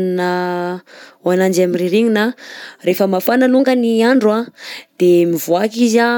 hanina ho ananjy am'rirignina anh, rehefa mafana alongany andro a de mivoaka izy